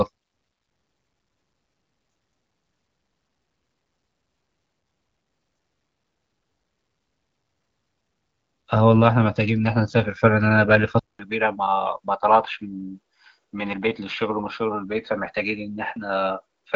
اه والله احنا محتاجين ان احنا نسافر فعلا انا بقى لي فتره كبيره ما ما طلعتش من من البيت للشغل ومن الشغل للبيت فمحتاجين ان احنا